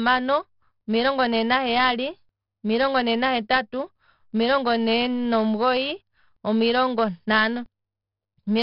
nahamano, omilongo ne naheyali, omilongo ne nahetatu, omilongo ne nomugoyi, omilongo ntano,